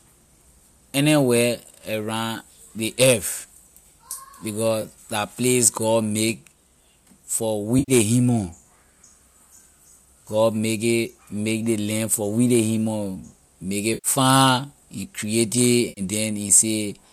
anywhere around ley earth because la place god make for we ley human god make it make ley land for we ley human make it fine he create it and then he say